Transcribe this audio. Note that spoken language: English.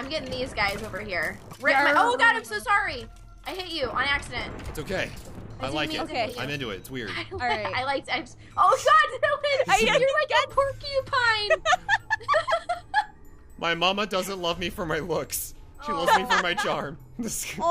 I'm getting these guys over here. my, oh god, I'm so sorry. I hit you on accident. It's okay. I, I like it. Okay. I'm into it. It's weird. I, All right. I liked it. Oh god, Dylan, you're like a porcupine. my mama doesn't love me for my looks. She loves me for my charm.